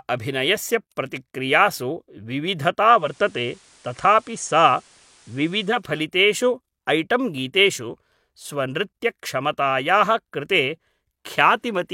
अभिनयस्य प्रतिक्रियासु विविधता वर्तते तथापि सा विविधफलितेषु ऐटम्गीतेषु स्वनृत्यक्षमतायाः कृते ख्यातिमती